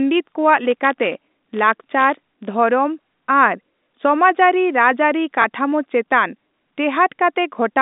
ᱯᱚᱱᱰᱤᱛ ᱠᱚᱣᱟᱜ ᱞᱮᱠᱟᱛᱮ, ᱞᱟᱠᱪᱟᱨᱹ ᱫᱷᱚᱨᱚᱢ ᱟᱨ ᱥᱚᱢᱟᱟᱹᱨᱤᱼᱨᱟᱡᱽᱟᱹᱨᱤ ᱠᱟᱴᱷᱟᱢᱳ ᱪᱮᱛᱟᱱ ᱴᱮᱦᱟᱸᱴ ᱠᱟᱛᱮ ᱜᱷᱚᱴᱟᱣ